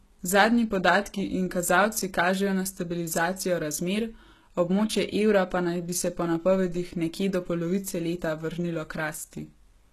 Zadnji podatki in kazalci kažejo na stabilizacijo razmer, območje evra pa naj bi se po napovedih nekje do polovice leta vrnilo k rasti.